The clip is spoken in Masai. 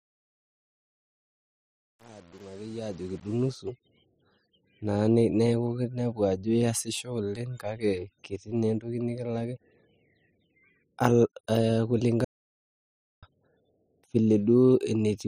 naai aaku kakidung'i aadung' akeyie aajo kidung' nusu naa neeku ajo iunepu ajo iasisho oleng' kake kiti naa entoki nikilaki ee kulingana vile duo enetiu